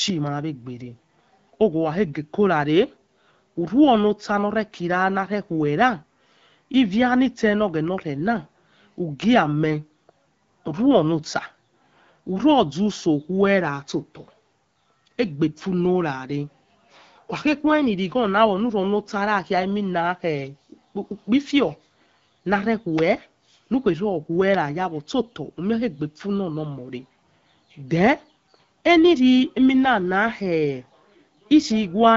ma wegbe a orkhage cora re uriolosa live khura evia lese loghena nela uriame uniolosa urazusoh khue ra soto egbefulo rare ughaghe wailigwo lale iyoolosana khai emina khe. Ukpifio nake khue nure khue irayawo aigbe funo yare, eleri ighue rana khe eai ghua